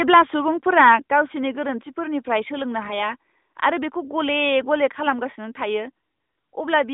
जेब्ला सुबुंफोरा गावसिनि गोरोन्थिफोरनिफ्राय सोलोंनो आरो बेखौ गले गले खालामगासिनो थायो, अब्ला